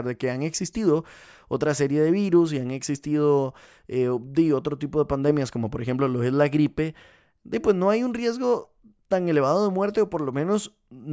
de que han existido otra serie de virus y han existido eh, de otro tipo de pandemias, como por ejemplo lo es la gripe, pues no hay un riesgo tan elevado de muerte o por lo menos no